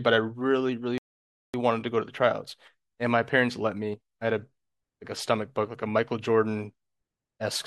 but I really, really wanted to go to the tryouts. And my parents let me. I had a like a stomach bug, like a Michael Jordan-esque